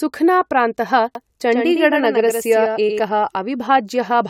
सुखना प्रान्तः चण्डीगढ़नगरस्य एकः अविभाज्यः